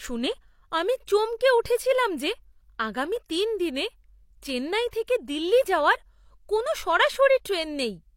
শুনে আমি চমকে উঠেছিলাম যে, আগামী তিন দিনে চেন্নাই থেকে দিল্লি যাওয়ার কোনও সরাসরি ট্রেন নেই।